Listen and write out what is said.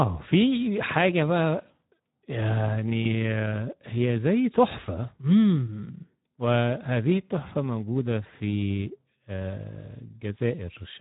في حاجه بقى يعني هي زي تحفه مم. وهذه التحفه موجوده في الجزائر آه،